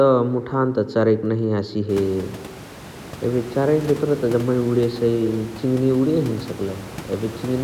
मुठान त चरैक नहिया हसिहे । एबे चरै जतुरा जम्मे उणेसइ चिङनिया उणियाए हैने सकलही । एबे